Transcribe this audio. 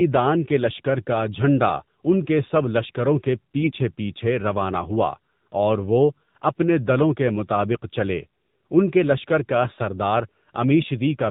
دان کے لشکر کا جھنڈا اُن کے سب لشکروں کے پِیچھے پیچھے روانہ ہُؤا اور وہ اپنے دَلوں کے مُطابِق چلے اُن کے لشکر کا سردار عِمیشدی کا